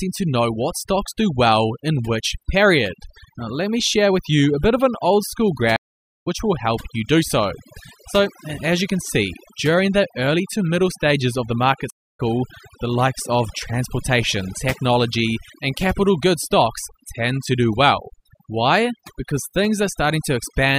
to know what stocks do well in which period. Uh, let me share with you a bit of an old school graph which will help you do so. So, as you can see, during the early to middle stages of the market cycle, the likes of transportation, technology, and capital goods stocks tend to do well why? Because things are starting to expand,